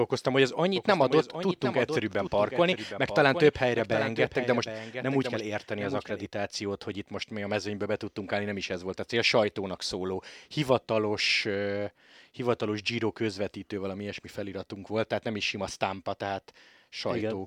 gondolkoztam, hogy az annyit nem adott, tudtunk egyszerűbben parkolni, meg talán több helyre beengedtek, de most nem úgy kell érteni az akkreditációt, hogy itt most mi a mezőnybe be tudtunk állni, nem is ez volt a cél. Sajtónak szóló, hivatalos, hivatalos Giro közvetítő, valami ilyesmi feliratunk volt, tehát nem is sima sztámpa, tehát sajtó,